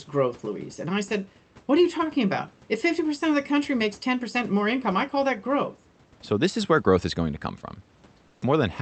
growth, Louise. And I said, What are you talking about? If 50% of the country makes 10% more income, I call that growth. So this is where growth is going to come from more than